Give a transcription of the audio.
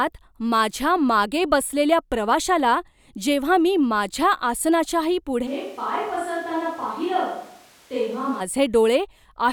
माझ्या मागे बसलेल्या प्रवाशाला जेव्हा मी माझ्या आसनाच्याही पुढे पाय पसरताना पाहिलं तेव्हा माझे डोळे